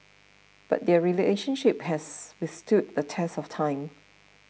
but their relationship has withstood the test of time